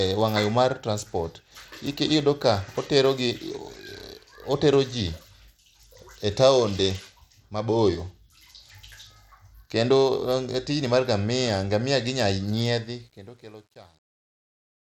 wanga yoo mar transport. Iyudo ka otero gi, otero jii e taonde maboyo kendo tijni mar ngamia, ngamia gi inya nyiedhi kendo kelo chak